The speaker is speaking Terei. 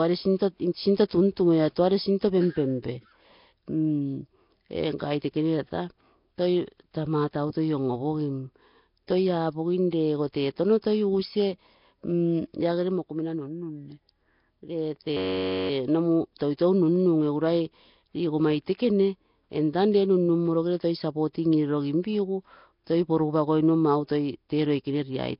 tuare sinto tuntumoi, sinto pempempe. Ee nkomma itekene tata te matau toi onopogim toi apogim lego touno toi ugusie lagere mokumena nunnune, lee tee nomu toutou nunnun egu lai lagomma itekene entano lee nunnum moro tano toi supporting irorogimpigu toi porugupagoinunno mau tee loikene haitam